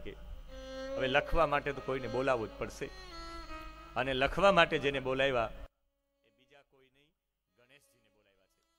શકે હવે લખવા માટે તો કોઈને બોલાવવું જ પડશે અને લખવા માટે જેને બોલાવ્યા એ બીજા કોઈ નહીં ગણેશજીને બોલાવ્યા છે